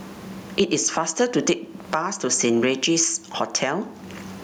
it is faster to take bus to Saint Regis Hotel